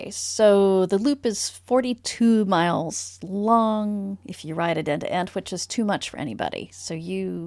so the loop is 42 miles long if you ride it end to end, which is too much for anybody. So you